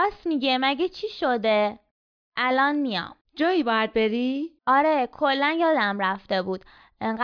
راست میگه مگه چی شده الان میام جایی باید بری آره کلا یادم رفته بود